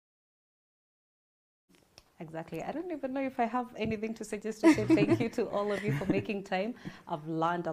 Capuchin TV, firmly faith. Exactly. I don't even know if I have anything to suggest to say thank you to all of you for making time. I've learned a